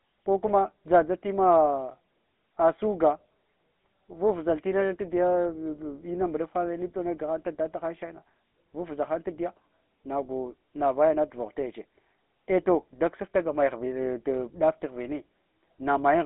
kokuma dzadza imam ah’ah suye unghuwa